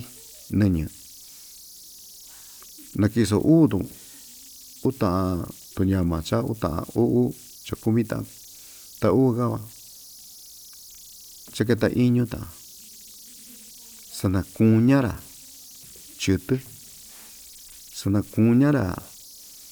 nɨñɨ nakiso uu‑tun uta'an tuñama cha uta'an uu uu chakumi tan ta uu‑ka van chaketa iñu ta'an sanakuña‑ra chɨtɨ sanakuña‑ra